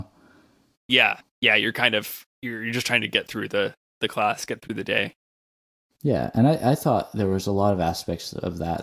Yeah. Yeah. You're kind of, you're, you're just trying to get through the, the class, get through the day. Yeah. And I, I thought there was a lot of aspects of that